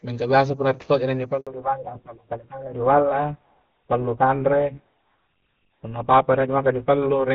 mingka biasa punna rie to'ji di pallu ri balla a pallu kale-kale a ri balla a, pallu kanre punna papa re' maka di pallu, re'